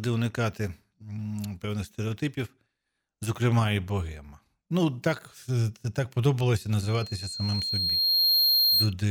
уникати певних стереотипів, зокрема, і богема. Ну, так так подобалося називатися самим собі. Люди,